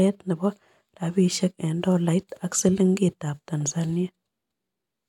ne po rabisyek eng' tolait ak silingiitap tanzania